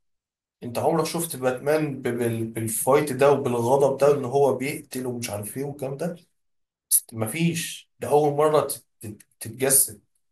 انت عمرك شفت باتمان ب- بال- بالفايت ده وبالغضب ده ان هو بيقتل ومش عارف ايه والكلام ده مفيش ده اول مرة تت- تت- تتجسد